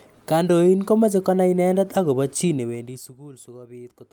Kandoin komeche konai inendet akobo chi newendi sukul sikobit